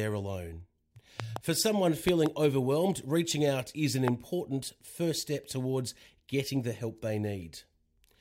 alone. For someone feeling overwhelmed, reaching out is an important first step towards getting the help they need.